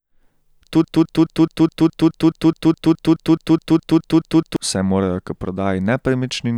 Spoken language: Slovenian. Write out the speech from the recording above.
Tudi saj morajo k prodaji nepremičnin